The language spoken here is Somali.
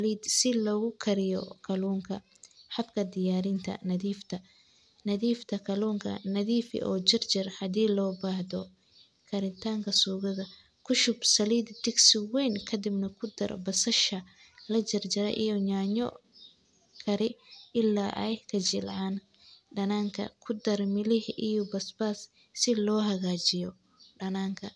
saliid sithi logu kariyo kalunka, xaga diyarinta nadiftaa, nadifi o jarjar hadii lo bahdo, karitanka suugada kushub saliid digsi weyn, kadibna kudar basasha la jar jare iyo nyanyo, karii ila ee ka jilcan, dananka kudar mililix iyo bas bas si lo hagajiyo dananka.